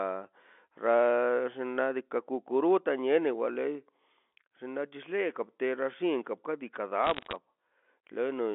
ra xnaꞌ diikaꞌ kukuru ka niena wale xleko terra llinko kat nad diika gadkba lo no